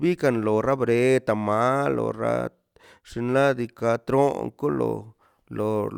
rukan lo la bred tamal lo rad xinladika tronkolo lo